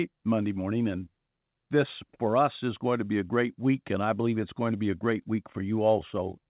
Monday morning. And this, for us, is going to be a great week. And I believe it's going to be a great week for you also